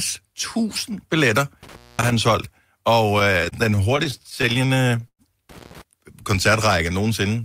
150.000 billetter han solgt. Og øh, den hurtigst sælgende koncertrække nogensinde